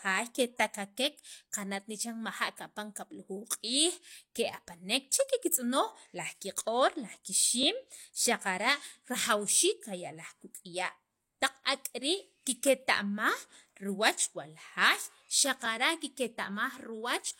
jaay ketaqatek kana't ne chiran majaa' kapan kab'lujuuj q'iij ke'apanek che kiktz'onoj laj kiq'or laj kixiim xaqara' rajawxiik qaya' laj kik'uya' taq ak' rii' kiketa'maj riwach wa laj jaay xaqara' kiketa'maj